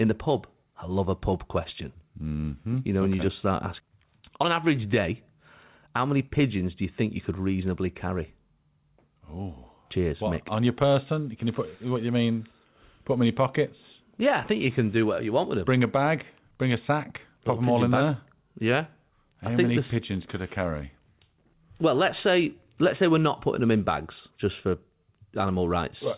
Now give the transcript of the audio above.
in the pub. I love a pub question. Mm-hmm. You know, okay. and you just start asking On an average day, how many pigeons do you think you could reasonably carry? Oh. Cheers, what, Mick. On your person? Can you put, what do you mean? Put them in your pockets? Yeah, I think you can do whatever you want with them. Bring a bag, bring a sack, put pop them all in bag. there. Yeah. How I think many this... pigeons could I carry? Well, let's say let's say we're not putting them in bags just for animal rights. Right,